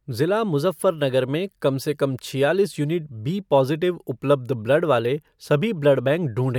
ज़िला मुज़फ़्फ़रनगर में कम से कम छियालीस यूनिट बी पॉजिटिव उपलब्ध ब्लड वाले सभी ब्लड बैंक ढूँढें।